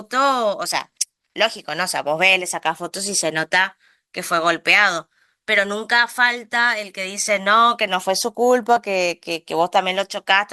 auto, o sea, lógico, ¿no? O sea, vos ves, le sacás fotos y se nota que fue golpeado, pero nunca falta el que dice, no, que no fue su culpa, que, que, que vos también lo chocaste,